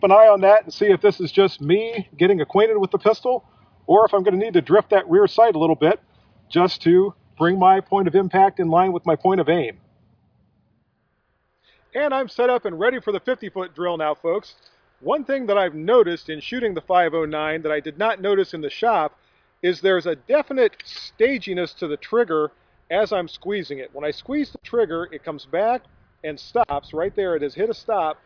an eye on that and see if this is just me getting acquainted with the pistol or if I'm going to need to drift that rear sight a little bit just to bring my point of impact in line with my point of aim. And I'm set up and ready for the 50-foot drill now, folks. One thing that I've noticed in shooting the 509 that I did not notice in the shop is there's a definite staginess to the trigger as I'm squeezing it. When I squeeze the trigger, it comes back and stops. Right there, it has hit a stop.